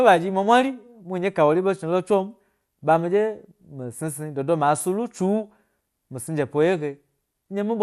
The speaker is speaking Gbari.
ɓa dyi mwamwari midye ka wori ɓe chni lo tso m, ɓa midye mi sni sni dodo ma sulu tsu mi sni jepo dye ge ndye mi